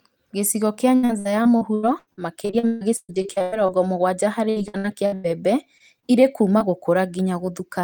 Gĩcigo kĩa Nyanza ya mũhuro makĩria ma gĩcunjĩ kĩa mĩrongo mũgwanja harĩ igana kĩa mbembe irĩ kuuma gũkũra nginya gũthuka